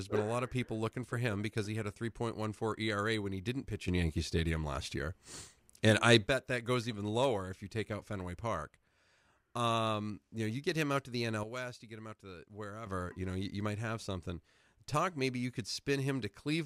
there's been a lot of people looking for him because he had a 3.14 ERA when he didn't pitch in Yankee Stadium last year, and I bet that goes even lower if you take out Fenway Park. Um, you know, you get him out to the NL West, you get him out to the, wherever, you know, you, you might have something. Talk maybe you could spin him to Cleveland